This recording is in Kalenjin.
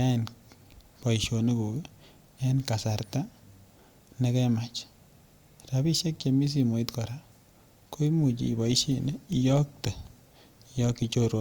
iyaen boishonik kuk en kasarta nekemach. Rabishek chemii simoit kora ko imuch iboishen iyokte iyoki choronok